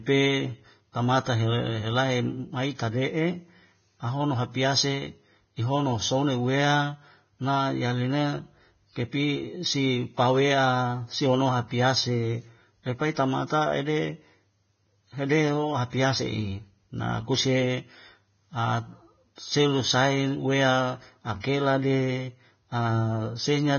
nahepe tamaka he helai mai tade'e ahono hapiase ihono sone wea na yalena kepi si pawea si ono hapiase lepai tamata' ede hede o hapiase i na kuse e a selu sain wea akela de a sehnya